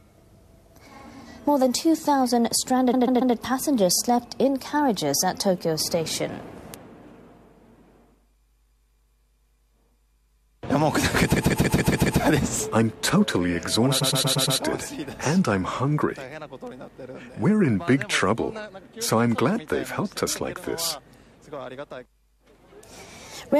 More than 2,000 stranded passengers slept in carriages at Tokyo Station. i am totally exhausted and I'm hungry. We're in big trouble, so I'm glad they've helped us like this.